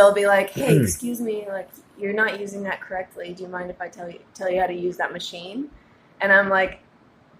they'll be like, "Hey, hmm. excuse me, like you're not using that correctly. Do you mind if I tell you tell you how to use that machine?" And I'm like,